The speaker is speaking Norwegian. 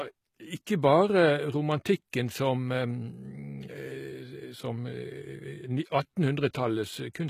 ikke bare romantikken som som ni attenhundretallets